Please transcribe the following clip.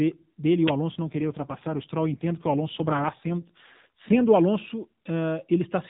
de, dele e o Alonso não querer ultrapassar o Stroll, entendo que o Alonso sobrará sendo. Sendo o Alonso, uh, ele está se